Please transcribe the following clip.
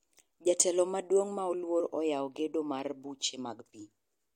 Jatelo maduong' ma oluor oyawo gedo mar buche mag pii.